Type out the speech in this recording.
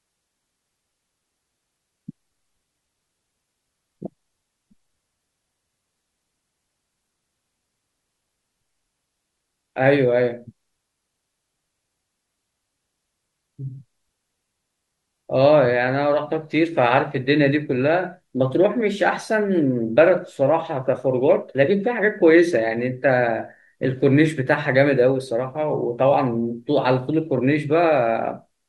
ايوه ايوه اه يعني انا رحتها كتير فعارف الدنيا دي كلها مطروح مش احسن بلد الصراحه كخروجات لكن فيها حاجات كويسه يعني انت الكورنيش بتاعها جامد قوي الصراحه وطبعا طو- على طول الكورنيش بقى